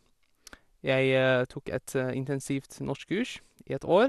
Jeg tok et intensivt norskkurs i et år.